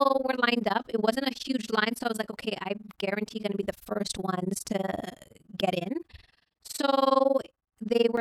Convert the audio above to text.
were lined up. It wasn't a huge line, so I was like, okay, I guarantee going to be the first ones to get in. So they were